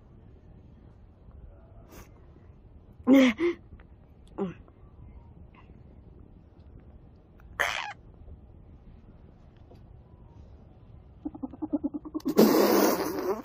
oh.